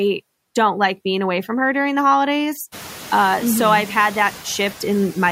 I don't like being away from her during the holidays. Uh, mm-hmm. So I've had that shift in my